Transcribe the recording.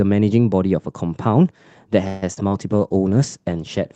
managing body of a compound that has multiple owners and shared